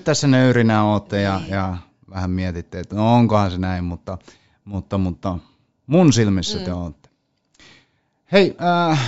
tässä nöyrinä olette ja, niin. ja vähän mietitte, että no onkohan se näin, mutta, mutta, mutta mun silmissä mm. te olette. Hei, äh,